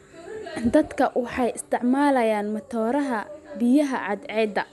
Dadku waxay isticmaalayaan matoorada biyaha cadceedda.